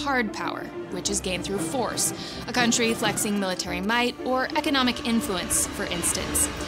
hard power, which is gained through force, a country flexing military might or economic influence, for instance,